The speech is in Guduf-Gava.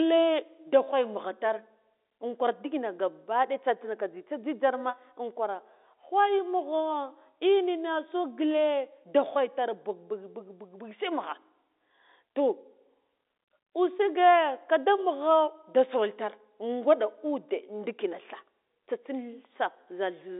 ngile da ghwaya mugha tar ingwar ndikina gabba ɗiya tsantsinka jzitsa jzilzarma ungwara ghwaya mugh lnina aso ngile da ghwiya tar bug bug bug bug se mugha to usuge kada mugha da sawal tar ngwaɗa ude ndikina tha tsa tsin sa za